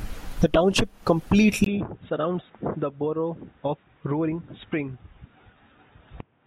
The township completely surrounds the borough of Roaring Spring.